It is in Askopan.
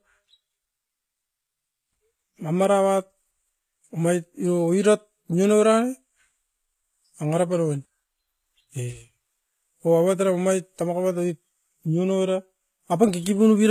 na mara uat omait io irot nenorai angara paroin. E ou au etoro omait tamaka matoit niu novera, apan kikipun nu